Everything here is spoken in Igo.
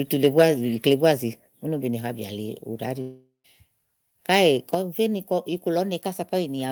ìɖutu le búá zìi ikle búá zìi úni be ni habìà li ùɖà áɖì. Káèè kɔ niku iku lɔ ɔ̀ne kása kɔ tú ni kɔ iku lɔ ɔ̀ ne kása kɔ̀ yì ni